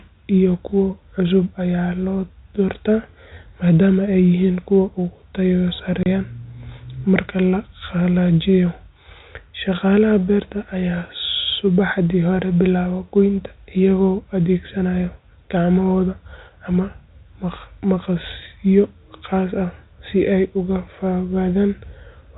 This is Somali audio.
iyo kuwa cusub ayaa la doortaa maadaama ay yihiin kuwa ugu tayo sarreeya marka la qalajiyo. Shaqaalaha beerta ayaa subaxdii hore bilaaba goynta, iyagoo adeegsanaya gacmohooda ama maqasyo khaas ah si ay uga fogaadaan